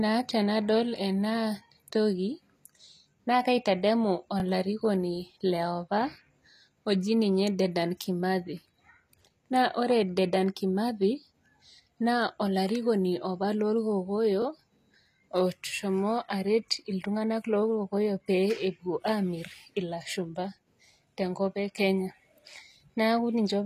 naa tenadol ena toki naa kaitadamu olarikoni leopa oji ninye Dedan kimathi naa ore Dedan kimathi naa olarikoni opa lorkokoyo oshomo aret iltung'anak lorkokoyo pee epuo amirr ilashumpa tenkop e kenya neeku ninche